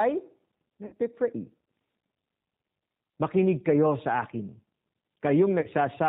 ay nagpe-pray. Makinig kayo sa akin. Kayong nagsasabi,